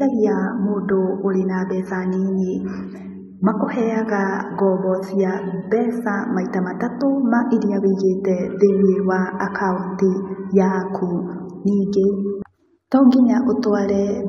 mũndũ ũrĩ na mbeca nini. Makũheaga ngombo cia mbeca maita matatũ ma iria wĩigĩte thĩini wa akaunti yaku, ningĩ tonginya ũtware